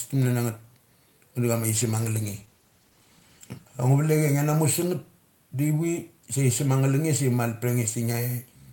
tum na na ngeth na chama arsem ang nga lungne. A ngu vlek ia ngia namu sangneth divi sai sum angnga lungne sa ngiait.